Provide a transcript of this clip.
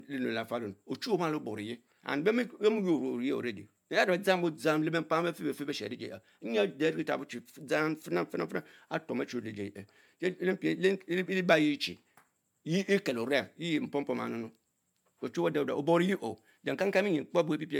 lefal once yuor orme oyich, ochowe omalo boriexie and bey mie yur once ouich already. Evee Denne odzani was bee sherima empi ovickie Chie fris fing atnom atwo ayie leba yie cure ekelo orem, yea mpom pom chh mmm ocmmwe deh deh oboroye ohh le kama kang benzin